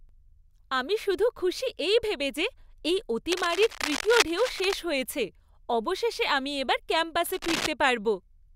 আমি শুধু খুশি এই ভেবে যে এই অতিমারীর তৃতীয় ঢেউ শেষ হয়েছে। অবশেষে আমি এবার ক্যাম্পাসে ফিরতে পারব।